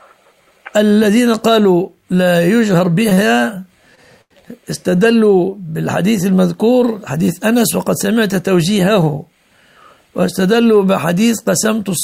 قالوا لا يجهر بها استدلوا بالحديث المذكور حديث أنس وقد سمعت توجيهه واستدلوا بحديث قسمت